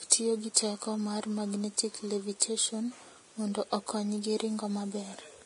tiyo gi teko mar magnetic levitation mondo okonygi ringo maber.